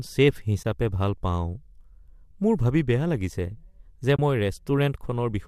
chef হিচাপে ভাল পাওঁ, মোৰ ভাবি বেয়া লাগিছে যে মই ৰেষ্টুৰেণ্টখনৰ